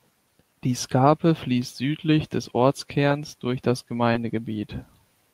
Die Scarpe fließt südlich des Ortskerns durch das Gemeindegebiet.